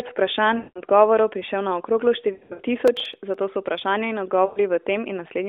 vprašanj odgovorov prišel na okroglo številko tisoč, zato so vprašanja in odgovori v tem in naslednjem